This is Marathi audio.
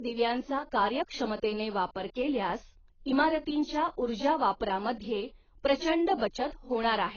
डीदिव्यांचा कार्यक्षमतेने वापर केल्यास इमारतींच्या ऊर्जावापरामध्ये प्रचंड बचत होणार आहे.